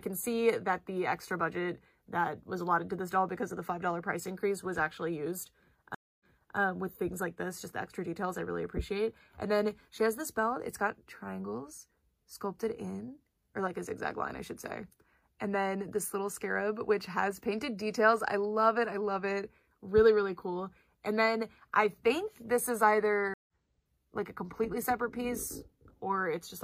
can see that the extra budget that was allotted to this doll because of the $5 price increase was actually used um, with things like this. Just the extra details I really appreciate. And then she has this belt. It's got triangles sculpted in, or like a zigzag line, I should say. And then this little scarab, which has painted details. I love it. I love it. Really, really cool. And then I think this is either like a completely separate piece or it's just